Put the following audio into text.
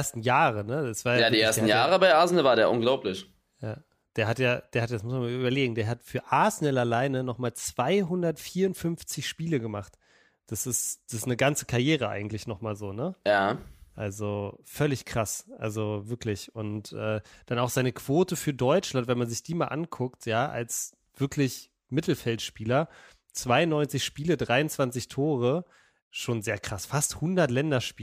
ersten Jahre, ne? Das war ja, ja die ersten Jahre bei Arsenal war der unglaublich. Ja. Der hat ja, der hat, das muss man mal überlegen, der hat für Arsenal alleine nochmal 254 Spiele gemacht. Das ist, das ist eine ganze Karriere eigentlich nochmal so, ne? Ja. Also völlig krass, also wirklich. Und äh, dann auch seine Quote für Deutschland, wenn man sich die mal anguckt, ja, als wirklich Mittelfeldspieler, 92 Spiele, 23 Tore, schon sehr krass, fast 100 Länderspiele